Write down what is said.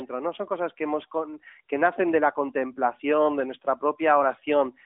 dentro, no son cosas que, que nacen de la contemplación, de nuestra propia oración.